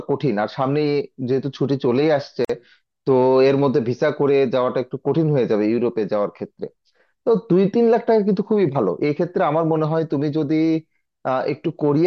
কঠিন আর সামনে যেহেতু ছুটি চলেই আসছে তো এর মধ্যে ভিসা করে যাওয়াটা একটু কঠিন হয়ে যাবে ইউরোপে যাওয়ার ক্ষেত্রে তো দুই তিন লাখ টাকা কিন্তু খুবই ভালো এই ক্ষেত্রে আমার মনে হয় তুমি যদি আহ, একটু কোরিয়া